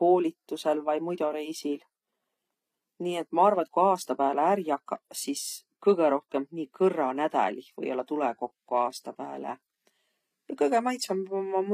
koolitusõl vai muido reisil. Nii et ma arva, et ku aasta pääle ärq jakaq, sis kõgõ rohkõmb nii kõrra nädälih või-ollaq tulõ kokko aasta pääle. Ja kõgõ maitsvambaq ommaq